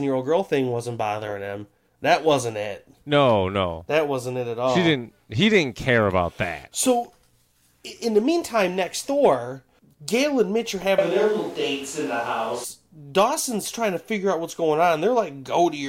girl thing wasn't bothering him. That wasn't it. No, no, that wasn't it at all. She didn't. He didn't care about that. So, in the meantime, next door, Gail and Mitch are having their little dates in the house. Dawson's trying to figure out what's going on. They're like, "Go to your